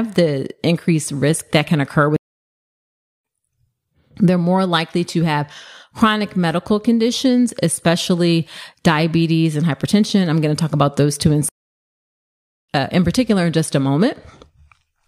the increased risk that can occur with They're more likely to have chronic medical conditions, especially diabetes and hypertension. I'm going to talk about those two in, uh, in particular in just a moment.